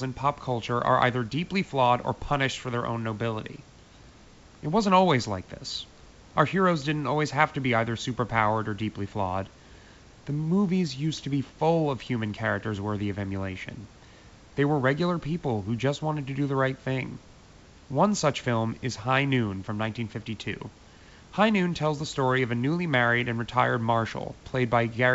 in pop culture are either deeply flawed or punished for their own nobility. It wasn't always like this. Our heroes didn't always have to be either superpowered or deeply flawed. The movies used to be full of human characters worthy of emulation. They were regular people who just wanted to do the right thing. One such film is High Noon from 1952 High Noon tells the story of a newly married and retired marshal, played by Gary